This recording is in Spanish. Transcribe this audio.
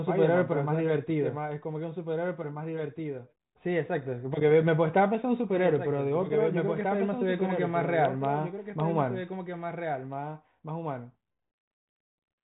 Spider-Man puede ser, que es más, es como que un superhéroe, pero es más divertido. Sí, exacto, porque me, me- pues, estaba pensando en superhéroe, pero de otro, yo creo que Spider-Man se ve como que más real, más, más humano.